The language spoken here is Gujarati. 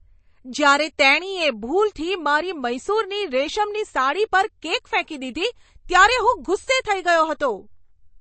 જ્યારે તેણીએ ભૂલથી મારી મૈસૂરની રેશમની સાડી પર કેક ફેંકી દીધી ત્યારે હું ગુસ્સે થઈ ગયો હતો.